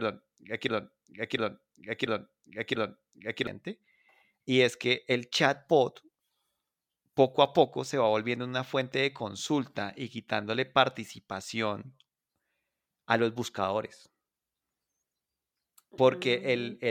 perdón, quiero evidente, y es que el chatbot poco a poco se va volviendo una fuente de consulta y quitándole participación a los buscadores. Porque mm.